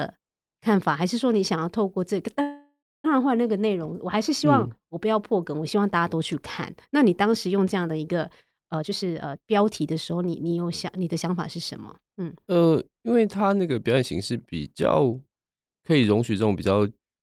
看法，还是说你想要透过这个？当然，换那个内容，我还是希望我不要破梗，我希望大家都去看。那你当时用这样的一个呃，就是呃标题的时候，你你有想你的想法是什么？嗯，呃，因为他那个表演形式比较。可以容许这种比较